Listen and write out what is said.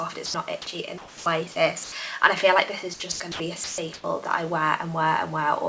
soft. It's not itchy in slightest. And I feel like this is just gonna be a staple that I wear and wear and wear all